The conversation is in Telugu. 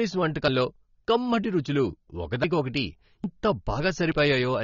వంటకంలో కమ్మటి రుచులు ఒక దానికి ఒకటి ఎంత బాగా సరిపోయాయో